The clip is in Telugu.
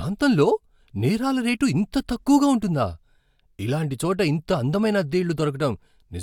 ప్రాంతంలో నేరాల రేటు ఇంత తక్కువగా ఉంటుందా! ఇలాంటి చోట ఇంత అందమైన అద్దె ఇల్లు దొరకడం